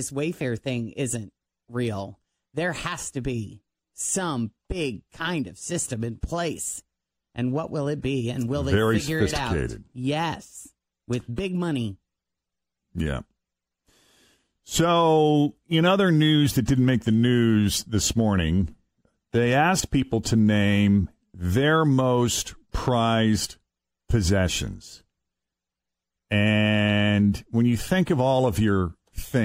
this Wayfair thing isn't real, there has to be some big kind of system in place. And what will it be? And will they Very figure it out? Yes, with big money. Yeah. So, in other news that didn't make the news this morning, they asked people to name their most prized possessions. And when you think of all of your